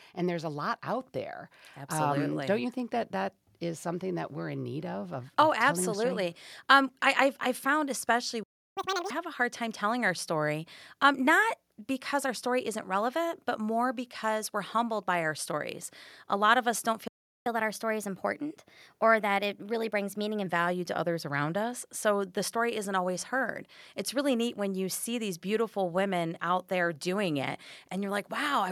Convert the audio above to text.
And there's a lot out there. Absolutely. Um, don't you think that that is something that we're in need of. of oh, absolutely. Um, I, I've, I've, found, especially with women, we have a hard time telling our story. Um, not because our story isn't relevant, but more because we're humbled by our stories. A lot of us don't feel that our story is important or that it really brings meaning and value to others around us. So the story isn't always heard. It's really neat when you see these beautiful women out there doing it and you're like, wow, I